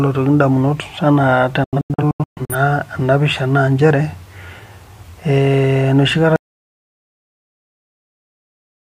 edamunot tenadol naa ena pisha naa enoshi kata